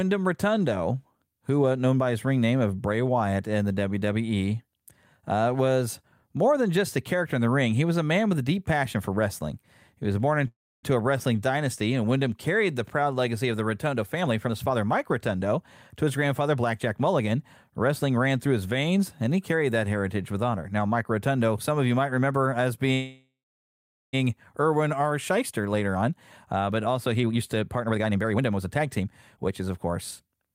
Windham Rotundo, who, uh, known by his ring name of Bray Wyatt in the WWE, uh, was more than just a character in the ring. He was a man with a deep passion for wrestling. He was born into a wrestling dynasty, and Windham carried the proud legacy of the Rotundo family from his father, Mike Rotundo, to his grandfather, Blackjack Mulligan. Wrestling ran through his veins, and he carried that heritage with honor. Now, Mike Rotundo, some of you might remember as being Irwin R. Shyster later on, uh, but also he used to partner with a guy named Barry Windham, who was a tag team, which is, of course,